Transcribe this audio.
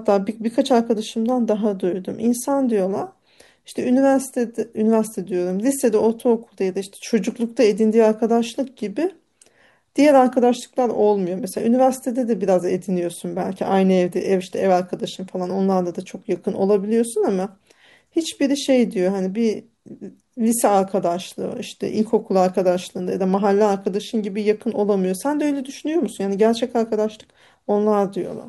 hatta bir, birkaç arkadaşımdan daha duydum. İnsan diyorlar işte üniversitede üniversite diyorum lisede ortaokulda ya da işte çocuklukta edindiği arkadaşlık gibi Diğer arkadaşlıklar olmuyor. Mesela üniversitede de biraz ediniyorsun belki aynı evde ev işte ev arkadaşın falan onlarla da çok yakın olabiliyorsun ama hiçbiri şey diyor hani bir lise arkadaşlığı işte ilkokul arkadaşlığında ya da mahalle arkadaşın gibi yakın olamıyor. Sen de öyle düşünüyor musun? Yani gerçek arkadaşlık onlar diyorlar.